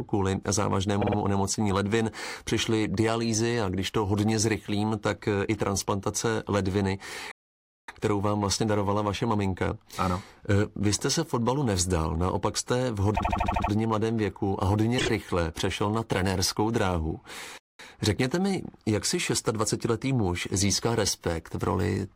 kvůli závažnému onemocnění ledvin. Přišly dialýzy a když to hodně zrychlím, tak eh, i transplantace ledviny, kterou vám vlastně darovala vaše maminka. Ano. Vy jste se fotbalu nevzdal, naopak pak jste v hodně mladém věku a hodně rychle přešel na trenérskou dráhu. Řekněte mi, jak si 26-letý muž získá respekt v roli